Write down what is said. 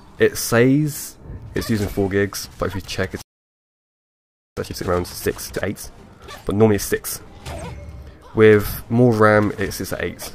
it says it's using 4 gigs, but if you check it's actually sitting around 6 to 8. But normally it's 6. With more RAM it sits at 8.